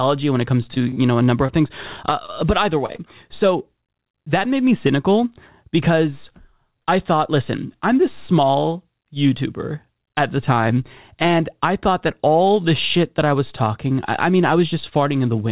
ideology when it comes to, you know, a number of things. Uh, but either way, so that made me cynical because I thought, listen, I'm this small YouTuber at the time. And I thought that all the shit that I was talking, I, I, mean, I was just farting in the